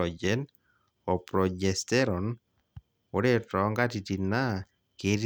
esrogen o progesterone ore too nkatitin naa ketii